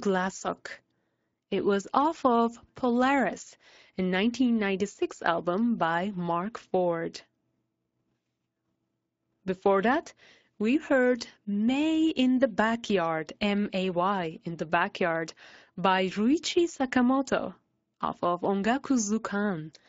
Glassock. It was off of Polaris, a 1996 album by Mark Ford. Before that, we heard May in the Backyard, M A Y in the Backyard, by Ryuichi Sakamoto, off of Ongaku Zukan,